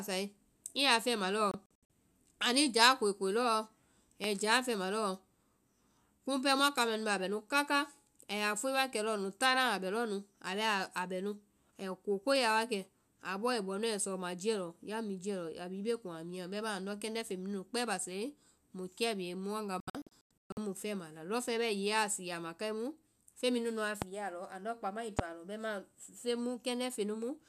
basae, i ya fɛma lɔɔ, anuĩ jáa koekoe lɔɔ, ai jáa fɛma lɔɔ, kumu pɛɛ muã kaŋ mɛɛ bɛ a bɛ nu kákáa. A yaa fue wa kɛ lɔɔ nu tálaŋ a lɔɔ nu, a bɛ a- a bɛ nu, ai koko ya wa kɛ, a bɔɔ ai bɔ nu ai sɔma jiɛ lɔ, ya mi jiɛ lɔ, a bhii i be kuŋ a mia, bɛimaã andɔ kɛndɛ́ feŋ bhii nu nu kpɛɛ basae muĩ kia bii mu wanga ma, kɛ mu nuĩ fɛma a ma a la. Lɔŋfeŋɛ bɛɛ hiŋi ya a sii a ma káe mu, fɛŋ bhii nunu a fia a lɔ, andɔ kpã ma i toa lɔŋ, bɛimaã feŋ mu, kɛndɛ́ feŋ nu mu